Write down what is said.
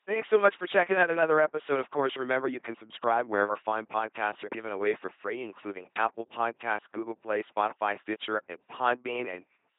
Thanks so much for checking out another episode. Of course, remember you can subscribe wherever fine podcasts are given away for free, including Apple Podcasts, Google Play, Spotify, Stitcher, and Podbean. And